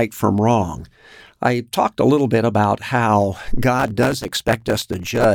from wrong. I talked a little bit about how God does expect us to judge